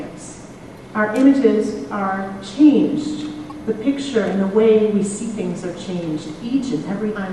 stamps our images are changed. The picture and the way we see things are changed each and every time